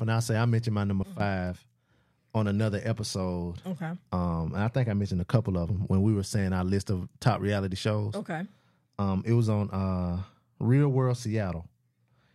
and I'll say I mentioned my number mm-hmm. five on another episode. Okay. Um, and I think I mentioned a couple of them when we were saying our list of top reality shows. Okay. Um, it was on uh Real World Seattle.